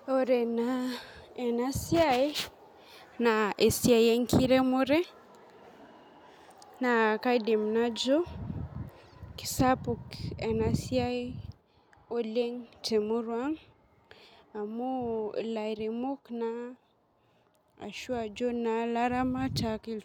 Ore na enasiai na esiai enkiremore na kaidim najo keisapuk enasiai oleng temurua aang amu lairemok naa ashu ajo laramatak